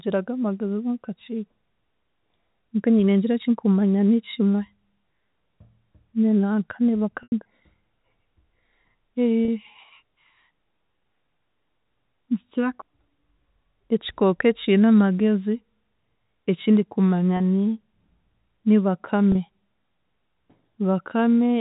kigiraga amagezi oba nka kiiha, nkaanye ningira ekikumanya ni kimwe, ni nanka ni bakame. Nikikira ku-, ekikooko ekina amagezi ekindikumanya ni nibakame, bakame